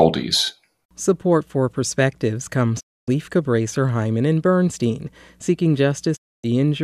Goldies. Support for Perspectives comes Lieff Cabraser, Heimann, and Bernstein, seeking justice the injured,